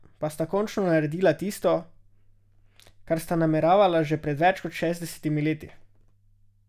pa sta končno naredila tisto, kar sta nameravala že pred več kot šestdesetimi leti.